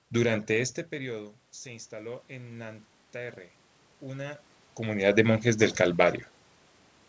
Durante este período se instaló en Nanterre una comunidad de monjes del Calvario.